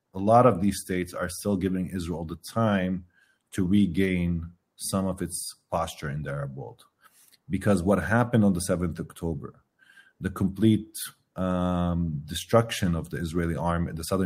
a lot of these states are still giving Israel the time to regain some of its posture in the Arab world. Because what happened on the 7th October, the complete um, destruction of the Israeli army, the southern